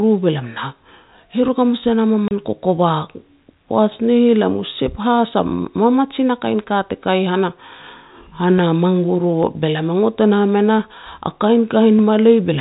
be lam na herok hamas e nam a man kokova. Poaj ne heh lam mu sep has a mamajin a kain ka te ka ia hana-hana manguru. Be lam e ngot nam e nah a kain kain malei, be lam